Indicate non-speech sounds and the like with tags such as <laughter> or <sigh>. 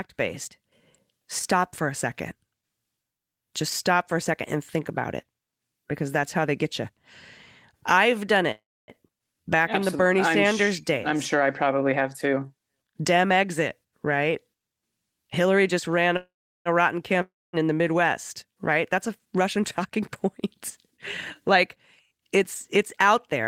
based, stop for a second. Just stop for a second and think about it, because that's how they get you. I've done it back Absolutely. in the Bernie I'm Sanders sh- days. I'm sure I probably have too. Dem exit, right? Hillary just ran a rotten campaign in the Midwest, right? That's a Russian <laughs> talking point. like it's it's out there